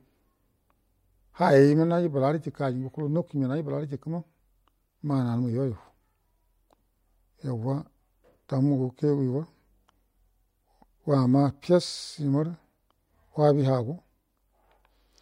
hayeyi ma naji bəlarə jəkə nga ajingə kuluma nakur mega naji bəlarəjir nga maanan ma yoyu yanwa dau mu agə uke gu yogə wama fes yimarə whabi ha go